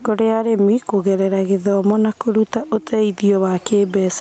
kũrĩ arĩmi kũgerera gĩthomo na kũruta ũteithio wa kĩmbeca.